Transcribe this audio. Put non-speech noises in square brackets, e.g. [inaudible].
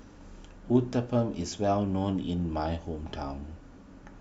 [noise] Uthapam is well known in my hometown